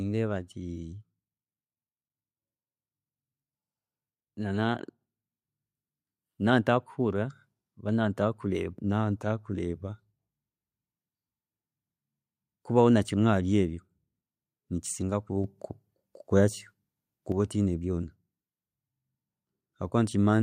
nindeeba ni naaba ntari kuhurira ninga naaba ntari kureeba, kubaho nakimwe ahari ebyo nikisinga kuba otiine byoona hakuba nitumanya